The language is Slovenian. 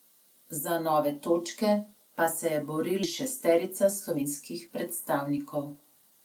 Za nove točke pa se je borila šesterica slovenskih predstavnikov.